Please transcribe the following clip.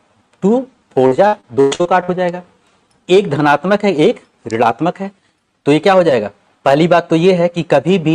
to four जा दो चौक आठ हो जाएगा एक धनात्मक है एक ऋणात्मक है तो ये क्या हो जाएगा पहली बात तो ये है कि कभी भी